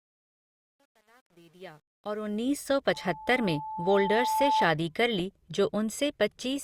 पैगलियाई को तलाक दे दिया और उन्नीस सौ पचहत्तर में वोल्डर्स से शादी कर ली, जो उनसे पचीस